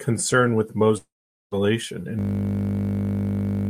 Concern with Moses' revelation